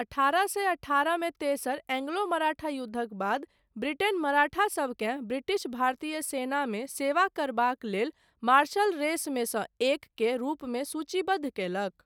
अठारह सए अठारह मे तेसर एंग्लो मराठा युद्धक बाद ब्रिटेन मराठासबकेँ ब्रिटिश भारतीय सेनामे सेवा करबाक लेल मार्शल रेसमे सँ एक के रूपमे सूचीबद्ध कयलक।